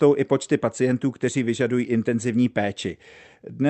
i počty pacientů, kteří vyžadují intenzivní péči. Dnes